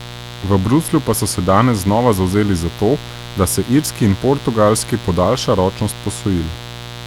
V Bruslju pa so se danes znova zavzeli za to, da se Irski in Portugalski podaljša ročnost posojil.